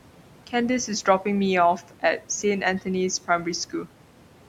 Kandice is dropping me off at Saint Anthony's Primary School